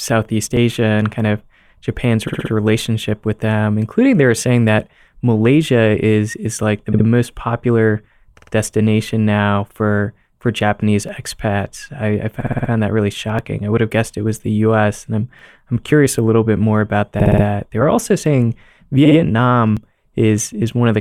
Southeast Asia and kind of Japan's relationship with them, including they were saying that Malaysia is is like the most popular destination now for for Japanese expats. I, I, found that really shocking. I would have guessed it was the U.S. and I'm I'm curious a little bit more about that. They were also saying Vietnam is is one of the